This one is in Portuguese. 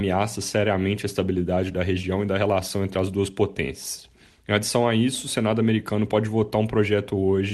ameaça seriamente a estabilidade da região e da relação entre as duas potências. Em adição a isso, o Senado americano pode votar um projeto hoje